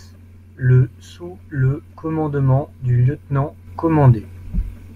le sous le commandement du Lieutenant commander .